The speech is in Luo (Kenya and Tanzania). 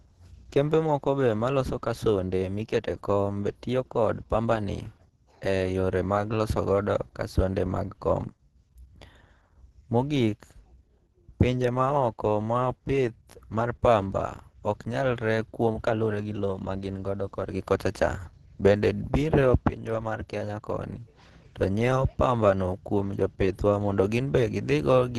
kembe moko be maloso kasonde miketo e kom be tiyo kod pambani e yore mag loso godo kasonde mag kom. Mogik pinje maoko ma ok pith mar pamba ok nyalre kuom kaluore gi low ma gin godo korgi kochacha, bende biro e pinywa mar Kenya koni to nyiewo pambano kuom jo pithwa mondo gin be githi godo mondo go